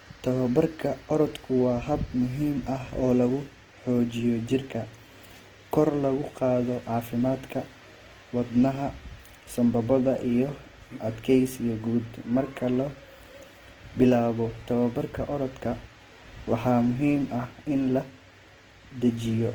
Tababarka orodku waa hab muhiim ah oo lagu xoojiyo jirka, korna loogu qaado caafimaadka wadnaha, sambabada iyo adkeysiga guud. Marka la bilaabayo tababarka orodka, waxaa muhiim ah in la dejiyo